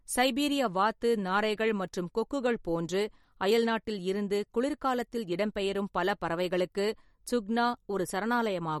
சைபீரிய வாத்து, நாரைகள் மற்றும் கொக்குகள் போன்று அயல்நாட்டில் இருந்து குளிர் காலத்தில் இடம்பெயரும் பல பறவைகளுக்கு சுக்னா ஒரு சரணாலயமாகும்.